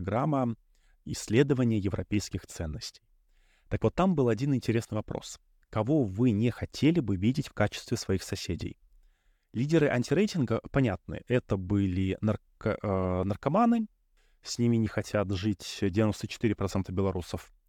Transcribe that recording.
программа исследования европейских ценностей. Так вот, там был один интересный вопрос. Кого вы не хотели бы видеть в качестве своих соседей? Лидеры антирейтинга, понятны, это были нарко, э, наркоманы, с ними не хотят жить 94% белорусов.